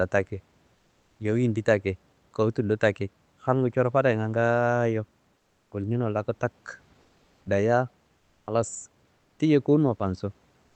taki, yowu yindi taki, kawu tullo taki, halngu coro fadayenga ngaayo gulcuno laku tak dayiya halas ti- ye konumma fansu,